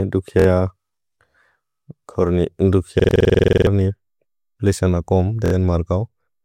दुक्य नि लेसेन कोम् देन्मर्कव्।